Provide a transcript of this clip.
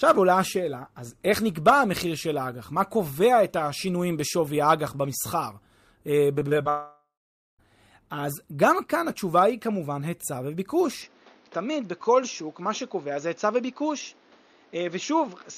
עכשיו עולה השאלה, אז איך נקבע המחיר של האג"ח? מה קובע את השינויים בשווי האג"ח במסחר, אה, במהלך אז גם כאן התשובה היא כמובן היצע וביקוש. תמיד בכל שוק מה שקובע זה היצע וביקוש. אה, ושוב, שימו